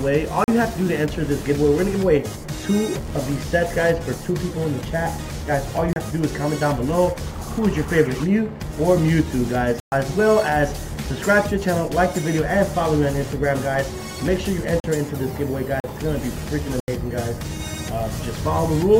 away. All you have to do to enter this giveaway, we're going to give away two of these sets, guys, for two people in the chat. Guys, all you have to do is comment down below who is your favorite Mew or Mewtwo, guys, as well as subscribe to the channel, like the video, and follow me on Instagram, guys. Make sure you enter into this giveaway, guys. It's going to be freaking amazing, guys. Uh, so just follow the rules.